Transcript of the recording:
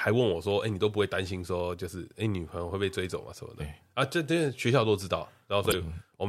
还问我说：“哎，你都不会担心说就是哎，女朋友会被追走吗？什么的？”啊，这这学校都知道，然后所以我